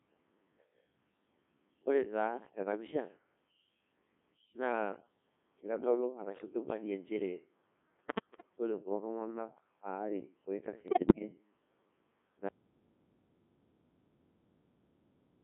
Ore taa tenapisha, naa kitodolu arashu kibalie njere, ore kulo tung'anak aare oitashe tene,